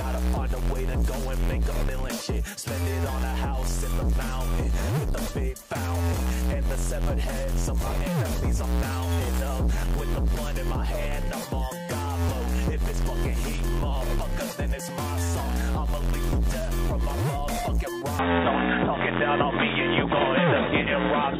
gotta find a way to go and make a million shit. Spend it on a house in the mountain. With the big fountain. And the severed heads of my enemies, I'm